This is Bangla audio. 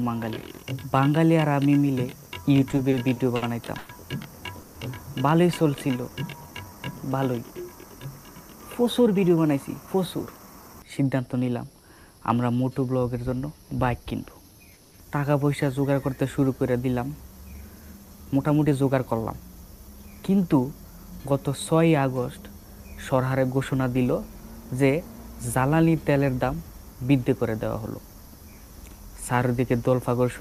বাঙ্গালি বাঙালি আর আমি মিলে ইউটিউবে ভিডিও বানাইতাম ভালোই চলছিল ভালোই প্রচুর ভিডিও বানাইছি প্রচুর সিদ্ধান্ত নিলাম আমরা মোটো ব্লগের জন্য বাইক কিনব টাকা পয়সা জোগাড় করতে শুরু করে দিলাম মোটামুটি জোগাড় করলাম কিন্তু গত ছয়ই আগস্ট সরহারে ঘোষণা দিল যে জ্বালানি তেলের দাম বৃদ্ধি করে দেওয়া হলো চারদিকে দোলফাগর